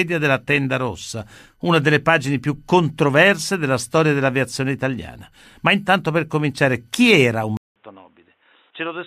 della Tenda Rossa, una delle pagine più controverse della storia dell'aviazione italiana. Ma intanto per cominciare, chi era Umberto Nobile? Ce lo